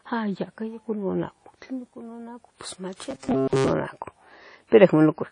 hay yacayocono